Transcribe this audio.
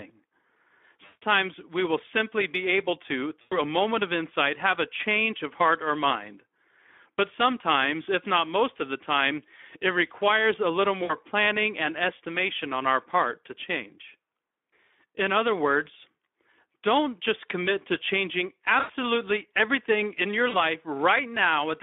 Sometimes we will simply be able to, through a moment of insight, have a change of heart or mind. But sometimes, if not most of the time, it requires a little more planning and estimation on our part to change. In other words, don't just commit to changing absolutely everything in your life right now at the